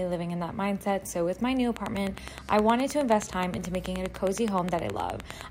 living in that mindset. So, with my new apartment, I wanted to invest time into making it a cozy home that I love.